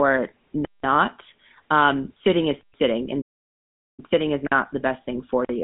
or not, um, sitting is sitting, and sitting is not the best thing for you.